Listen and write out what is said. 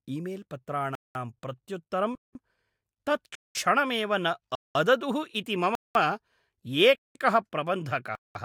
email पत्राणां प्रत्युत्तरं तत्क्षणमेव न अददुः इति मम एकः प्रबन्धकः